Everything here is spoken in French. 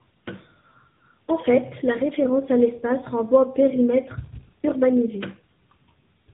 En fait, la référence à l'espace renvoie au périmètre urbanisé.